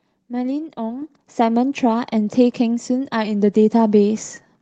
Mylene Ong Simon Chua and Tay Kheng Soon are in the database